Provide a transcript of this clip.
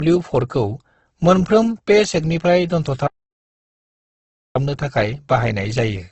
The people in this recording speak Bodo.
डब्ल्यू -4 खौ मोनफ्रोम पेचेकनिफ्राय दोन्थ'थारनांगौ खालामनो थाखाय बाहायनाय जायो।